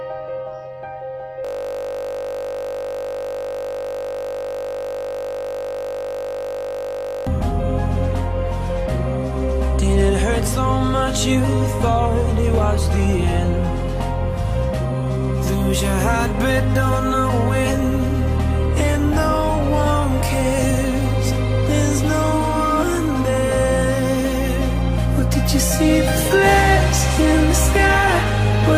Did it hurt so much you thought it was the end? Lose your heart but don't know when And no one cares, there's no one there What did you see the flash in the sky?